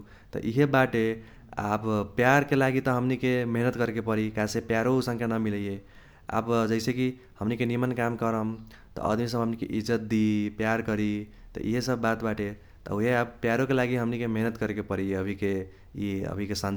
त इहे बाटे। अब प्यारके लागि त हमनीके मिहीनेत करेके परी काहेसे प्यारो ओसन्के न मिलैयै। अब जैसेकी हमनिके निमन काम करम त अदमीसब हमनिके इज्जत दी, प्यार करी, त इहे सब बात बाटे। त उहे अब प्यारोके लागि हमनिके मिहीनेत करेके परी अभीके यी अभीके